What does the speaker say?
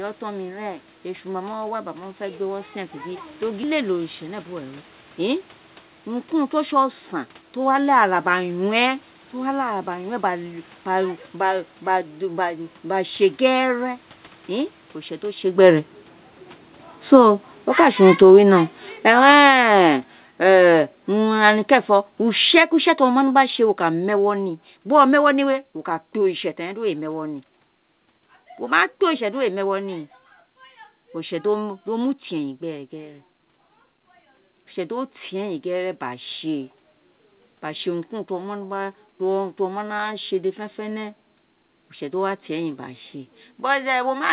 oton mi ren, esu ma mo wa gba fe gbe ewo sine kuti li lele oritse ne bu we we in, urun ki urun ti o se osan, ti o leghe aragba se gerere oritse di o se gbere so, o ka se urun tio winoron urun rani kerenfo use ki use ti wo nogba se wo ka mu ewo nii, o ma mu ewo ni we wo ka, be oritse teren di we mu ewo nii wo ma kpe oritse di we mu ewo ni oritse di o mu etieyin gerere oritse di tieyin gerere gba see gba se urunki urun o wi no gba se dede fenefene oritse o wa tieyin gba see but de wo ma